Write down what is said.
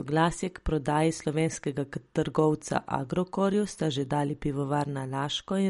Soglasje k prodaji slovenskega trgovca Agrokorju sta že dali Pivovarna Laško in